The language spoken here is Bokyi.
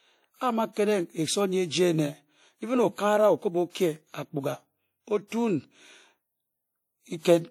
aa-mna ke-deng esor mu-eyie eveṉ owagara o-ku-be-kyie akouga. o-shuom-kiked-